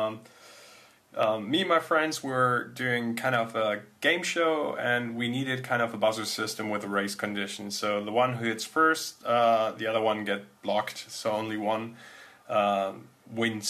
um, me and my friends were doing kind of a game show and we needed kind of a buzzer system with a race condition. So the one who hits first, uh, the other one get blocked, so only one uh, wins